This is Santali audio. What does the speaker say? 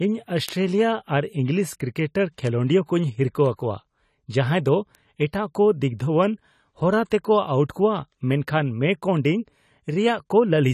ᱤᱧ ᱟᱥᱴᱮᱞᱤᱭᱟ ᱟᱨ ᱤᱝᱜᱽᱞᱤᱥ ᱠᱨᱤᱠᱮᱴ ᱠᱷᱮᱞᱳᱰᱤᱭᱟᱹ ᱠᱚᱧ ᱦᱤᱨᱠᱟ ᱟᱠᱚᱣᱟ ᱡᱟᱦᱟᱸᱭ ᱫᱚ ᱮᱴᱟᱜ ᱠᱚ ᱫᱤᱜᱫᱷᱟᱹᱣᱟᱱ ᱦᱚᱨᱟ ᱛᱮᱠᱚ ᱟᱣᱩᱴ ᱠᱚᱣᱟ ᱢᱮᱱᱠᱷᱟᱱ ᱢᱮᱱᱠᱚᱰᱤᱸᱝ ᱨᱮᱭᱟᱜ ᱠᱚ ᱞᱟᱹᱞᱤᱥᱟ